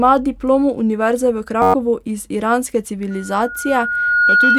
Ima diplomo univerze v Krakovu iz iranske civilizacije, pa tudi